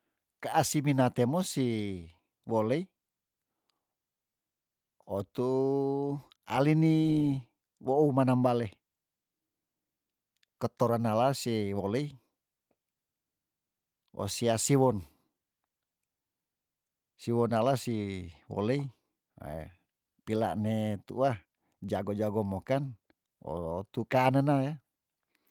keasi mina te musi wolei otu alini wou manam bale ketoran nelas se wolei osia siwon siwon nales si olei ei peilaan ne tuah jago jago moken oh tu kane naya